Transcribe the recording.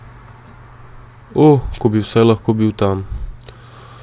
O, ko bi vsaj lahko bil tam.